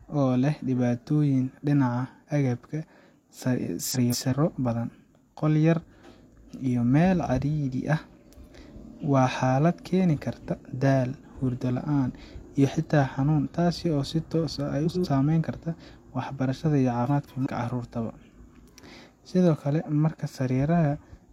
oo leh dhibaatooyin dhinaca agabka ah sariiro badan, qol yar, iyo meel cidhiidhi ah. Waa xaalad keeni karta daal, hurdo la’aan, iyo xitaa xanuun, taas oo si toos ah u saameyn karta waxbarashada iyo caafimaadka carruurta. Sidoo kale, marka sariiraha